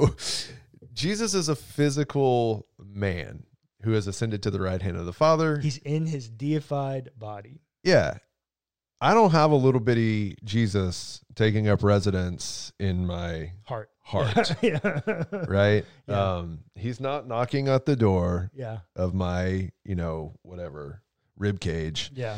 Jesus is a physical man who has ascended to the right hand of the Father. He's in his deified body. Yeah. I don't have a little bitty Jesus taking up residence in my heart. Heart. yeah. Right? Yeah. Um, he's not knocking at the door yeah. of my, you know, whatever rib cage. Yeah.